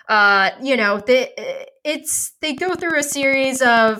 uh, you know, they, it's they go through a series of